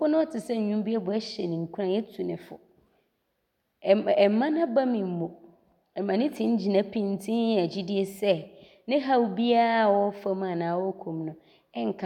po na ɔte sɛ nnwom bi ɔɔbɔ a, ɔhyɛ ne nkuran, ɔtu no fo. Ɔmma n’aba mu mmu, ɔma no tim gyina pintinn nya gyedie sɛ, ne haw biaa a ɔrefa mu no anaa ɔrekɔ mu no, ɔnka